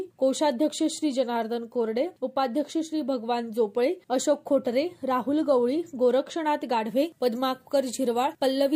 कोषाध्यक्ष श्री जनार्दन कोरडे उपाध्यक्ष श्री भगवान जोपळे अशोक खोटरे राहुल गवळी गोरक्षनाथ गाढवे पद्माकर झिरवाळ पल्लवी